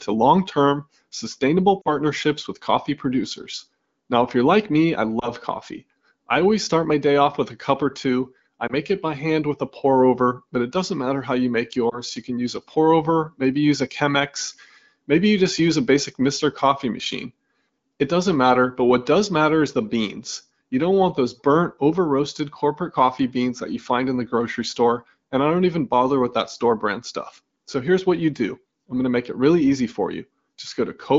to long term, sustainable partnerships with coffee producers. Now, if you're like me, I love coffee. I always start my day off with a cup or two. I make it by hand with a pour over, but it doesn't matter how you make yours. You can use a pour over, maybe use a Chemex, maybe you just use a basic Mr. Coffee machine. It doesn't matter, but what does matter is the beans. You don't want those burnt, over roasted corporate coffee beans that you find in the grocery store, and I don't even bother with that store brand stuff. So here's what you do I'm going to make it really easy for you. Just go to